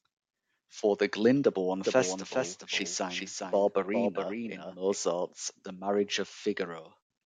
For the Glyndebourne Festival she sang Barbarina in Mozart's "The Marriage of Figaro".